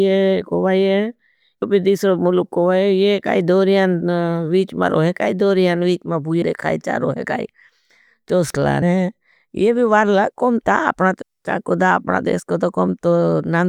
यो भी दीसर मुल्ग को वाये, ये काई दोरियान वीच में भूये देखाई, चारो है काई तोसलान। ये भी वारला कुम ता, अपना देश को तो कुम तो